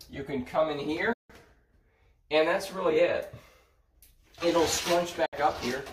You can come in here and that's really it. It'll scrunch back up here,